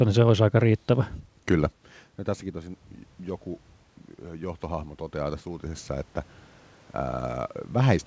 mm. niin se olisi aika riittävä. Kyllä. No tässäkin tosin joku johtohahmo toteaa tässä uutisessa, että vähäisten